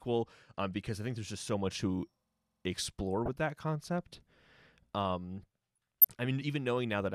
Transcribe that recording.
sequel um, because I think there's just so much to explore with that concept. Um, I mean, even knowing now that